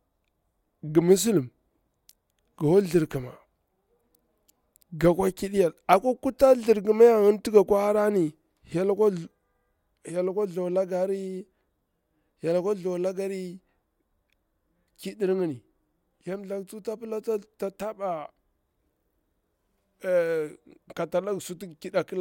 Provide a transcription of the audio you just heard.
gi musuluna ga kwa thirkima, ga kwa ƙiɗi hyel, akwa kuta thirkima yari nati ga kwa harari hyel akwa thula nga ri kiɗir ngini hem themtheku tsuwa ta pila ta taba kate lagisunati lgi ƙiɗa a